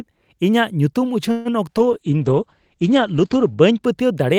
ᱤᱧᱟᱹᱜ ᱧᱩᱛᱩᱢ ᱩᱪᱷᱟᱹᱱ ᱚᱠᱛᱚ ᱤᱧᱫᱚ ᱤᱧᱟᱹᱜ ᱞᱩᱛᱩᱨ ᱵᱟᱹᱧ ᱯᱟᱹᱛᱭᱟᱹᱣ ᱫᱟᱲᱮᱭᱟᱜ